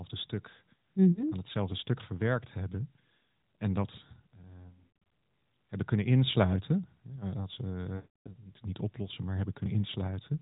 stuk mhm. aan hetzelfde stuk gewerkt hebben en dat ehm, hebben kunnen insluiten, als ze eh, niet, niet oplossen, maar hebben kunnen insluiten.